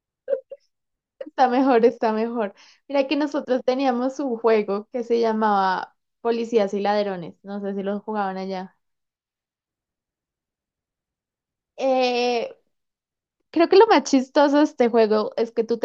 Está mejor, está mejor. Mira que nosotros teníamos un juego que se llamaba Policías y Ladrones. No sé si lo jugaban allá. Eh, creo que lo más chistoso de este juego es que tú